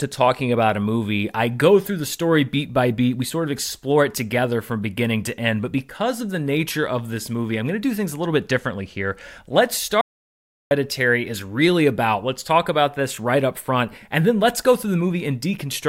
talking about a movie, I go through the story beat by beat. We sort of explore it together from beginning to end. But because of the nature of this movie, I'm going to do things a little bit differently here. Let's start Hereditary is really about. Let's talk about this right up front. And then let's go through the movie and deconstruct